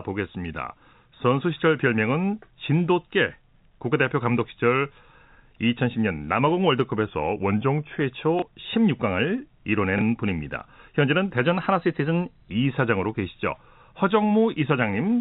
만나보겠습니다. 선수 시절 별명은 진돗개, 국가대표 감독 시절 2010년 남아공 월드컵에서 원정 최초 16강을 이뤄낸 분입니다. 현재는 대전 하나시티즌 이사장으로 계시죠. 허정무 이사장님